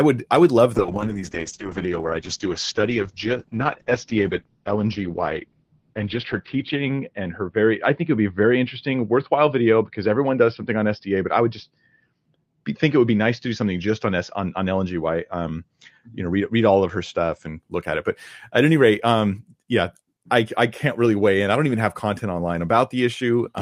would I would love though one of these days to do a video where I just do a study of just not SDA but Ellen G. White and just her teaching and her very I think it would be a very interesting, worthwhile video because everyone does something on SDA, but I would just be, think it would be nice to do something just on S on, on Ellen G. White. Um, you know, read read all of her stuff and look at it. But at any rate, um, yeah, I I can't really weigh in. I don't even have content online about the issue.